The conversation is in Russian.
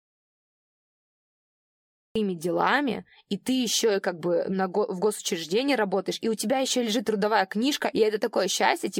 крутыми делами, и ты еще и как бы на го- в госучреждении работаешь, и у тебя еще лежит трудовая книжка, и это такое счастье, типа,